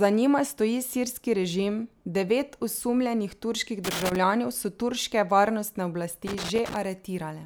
njima stoji sirski režim, devet osumljenih turških državljanov so turške varnostne oblasti že aretirale.